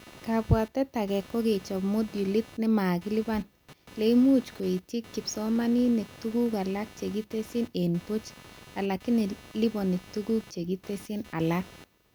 Kabwatet ake kokechob modulit nemakilipan, lemuch koitich kiosomanink tuguk alak chekitesyi eng buch, alakini lipani tuguk chekitesyi alak